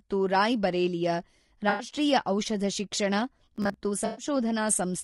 ಮತ್ತು ರಾಯ್ ಬರೇಲಿಯ ರಾಷ್ಟ್ರೀಯ ಔಷಧ ಶಿಕ್ಷಣ ಮತ್ತು ಸಂಶೋಧನಾ ಸಂಸ್ಥೆಯ